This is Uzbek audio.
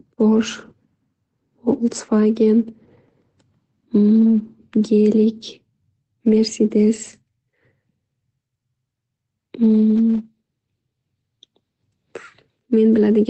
porsh, woltswagen, gelik, mercedes, men biladiganlar